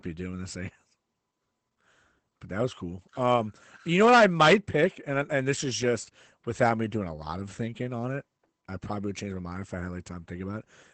be doing this. Thing. But that was cool. Um, you know what I might pick, and and this is just without me doing a lot of thinking on it. I probably would change my mind if I had like time to think about it.